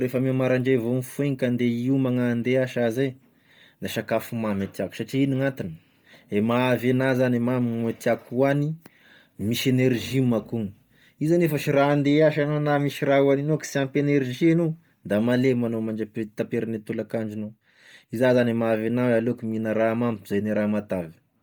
refa ame a maraindray vao mifoha igny k'andeha hiomana ande hiasa ah zay da sakafo mame e tiàko, satria ino gn'antony e mahaavy agna zany e mame tiàko hoagny, misy energie manko ony, izy nefa sy raha ande hiasa anao na misy raha ho hagnianao ko sy ampy energie anao da malemy anao mandram-pitaperagne tolakandrognao, zah zany mahaavy agnah aleoko mihigna raha mame toy zay raha matavy.